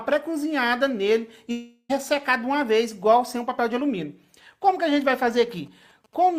pré-cozinhada nele e ressecar de uma vez, igual sem o papel de alumínio. Como que a gente vai fazer aqui? Com o nosso